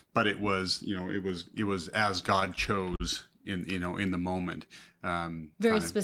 but it was, you know, it was, it was as God chose in you know in the moment. Um, very